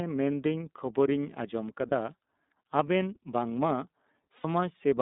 ᱢᱮᱱᱫᱟᱹᱧ ᱠᱷᱚᱵᱚᱨᱤᱧ ᱟᱸᱡᱚᱢᱟᱠᱟᱫᱟ, ᱟᱵᱮᱱ ᱵᱟᱝᱢᱟ ᱥᱚᱢᱟᱡ ᱥᱮᱵᱟ